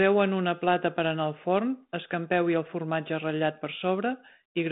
Poseu-ho en una plata per a anar al forn, escampeu-hi el formatge ratllat per sobre i